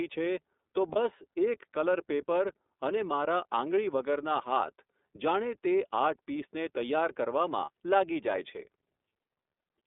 છે, તો બસ એક કલર પેપર, અને મારા આંગળી વગરના હાથ, જાણે તે આર્ટ પિસને તૈયાર કરવામાં, લાગી જાય છે.